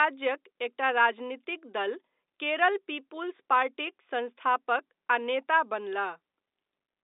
राज्यक एकटा राजनीतिक दल, केरल पीपुल्स पार्टीक सँस्थापक आ नेता बनलाह।